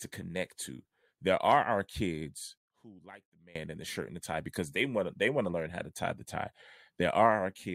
to connect to. There are our kids who like the man in the shirt and the tie because they want to they want to learn how to tie the tie. There are our kids